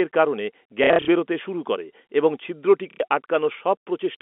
কারণে গ্যাস বেরোতে শুরু করে এবং ছিদ্রটিকে আটকানোর সব প্রচেষ্টাই